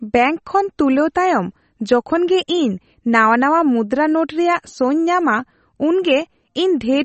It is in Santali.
ᱵᱮᱝᱠ ᱠᱷᱳᱱ ᱛᱩᱞᱟᱹᱣ ᱛᱟᱭᱚᱢ ᱡᱚᱠᱷᱚᱱ ᱜᱮ ᱤᱧ ᱱᱟᱶᱟ ᱱᱟᱶᱟ ᱢᱩᱫᱨᱟ ᱱᱳᱴ ᱨᱮᱭᱟᱜ ᱥᱚᱧ ᱧᱟᱢᱟ ᱩᱱᱜᱮ ᱤᱧ ᱰᱷᱮᱨᱤᱧ